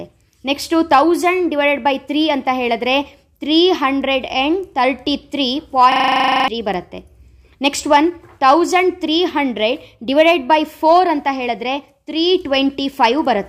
next thousand divided by three ಅಂತ ಹೇಳಿದ್ರೆ three hundred and thirty three point three ಬರುತ್ತೆ next one thousand three hundred divided by four ಅಂತ ಹೇಳಿದ್ರೆ three twenty five ಬರುತ್ತೆ